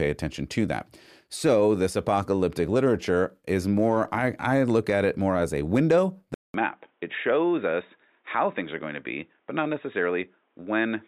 pay attention to that. So, this apocalyptic literature is more, I, I look at it more as a window than a map. It shows us how things are going to be, but not necessarily when